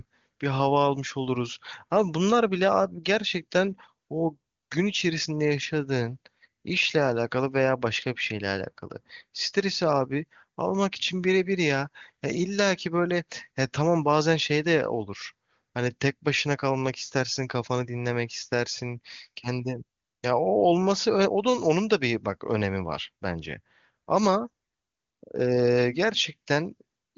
Bir hava almış oluruz. Abi bunlar bile abi gerçekten o gün içerisinde yaşadığın işle alakalı veya başka bir şeyle alakalı. Stresi abi almak için birebir ya. Ya illa ki böyle ya tamam bazen şey de olur. Hani tek başına kalmak istersin, kafanı dinlemek istersin. Kendi ya o olması ö- o da onun da bir bak önemi var bence. Ama e, gerçekten